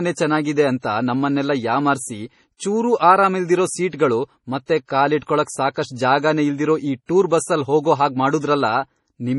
ಚೆನಾಗಿದೆ ಅಂತ ನಮ್ಮನ್ನೆಲ್ಲ ಯಾಮಾರ್ಸಿ ಚೂರೂ ಆರಾಮಿಲ್ದಿರೋ ಸೀಟ್ಗಳು ಮತ್ತೆ ಕಾಲಿಟ್ಕೊಳಕ್ ಸಾಕಷ್ಟ್ ಜಾಗನೇ ಇಲ್ದಿರೋ ಈ ಟೂರ್ ಬಸ್ಸಲ್ಲ್ ಹೋಗೋ ಹಾಗ್ ಮಾಡುದ್ರಲ,